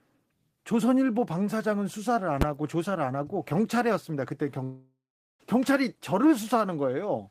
조선일보 방사장은 수사를 안 하고 조사를 안 하고 경찰에 왔습니다. 그때 경찰이 경찰이 저를 수사하는 거예요.